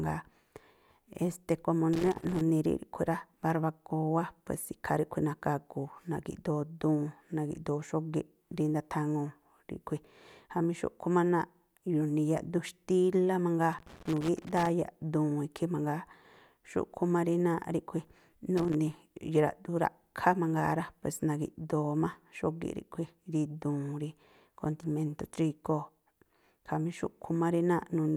mangaa. Este komo náa̱ꞌ nu̱ni̱ rí ríꞌkhui̱ rá, barbakóá, pues ikhaa ríꞌkhui̱ na̱kagu̱u̱, nagi̱ꞌdoo duun, nagi̱ꞌdoo xógíꞌ rí ndathaŋuu ríꞌkhui̱. Jamí xúꞌkhui̱ má náa̱ nu̱ni̱ yaꞌduun xtílá mangaa, nu̱gíꞌdáá yaꞌduun ikhí mangaa. Xúꞌkhui̱ má rí náa̱ꞌ ríꞌkhui̱ nu̱ni̱ yaꞌduun ra̱ꞌkhá mangaa rá, pues nagi̱ꞌdoo má xógíꞌ ríꞌkhui̱, rí duun rí, kondiméntú drígóo̱. Khamí xúꞌkhui̱ má rí náa̱ꞌ nu̱ni̱.